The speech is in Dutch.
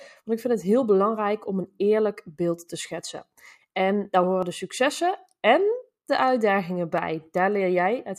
want ik vind het heel belangrijk om een eerlijk beeld te schetsen. En daar horen de successen en de uitdagingen bij. Daar leer jij